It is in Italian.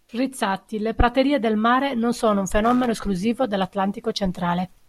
Rizzatti, le praterie del mare non sono un fenomeno esclusivo dell'Atlantico centrale.